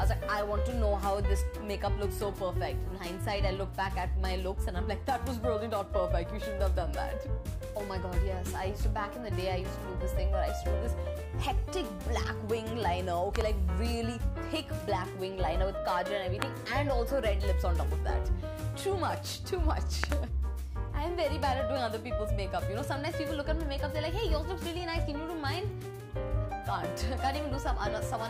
was like, I want to know how this makeup looks so perfect. In hindsight, I look back at my looks and I'm like, that was really not perfect. You shouldn't have done that. Oh my god, yes. I used to, back in the day, I used to do this thing where I used to do this hectic black wing liner. Okay, like really thick black wing liner with kajal and everything and also red lips on top of that. Too much, too much. I am very bad at doing other people's makeup. You know, sometimes people look at my makeup, they're like, hey, yours looks really nice. Can you do mine? Can't. Can't even do some, someone